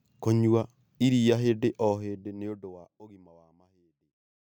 Kũnyua iria hĩndĩ o hĩndĩ nĩũndu wa ũgima wa mahĩndĩ